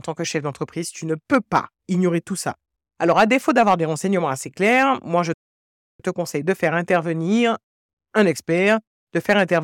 tant que chef d'entreprise, tu ne peux pas ignorer tout ça. Alors, à défaut d'avoir des renseignements assez clairs, moi, je te conseille de faire intervenir un expert, de faire